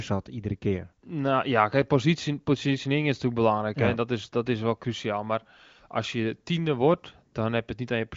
zat iedere keer. Nou ja, kijk, positie, positionering is natuurlijk belangrijk. En dat is, dat is wel cruciaal. Maar als je tiende wordt, dan heb je het niet aan je